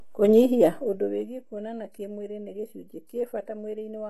Kũnyihia, ũndũ wigie kuona kĩmwĩrĩ nĩ gĩcujĩ kĩ bata mwĩrĩinĩ wa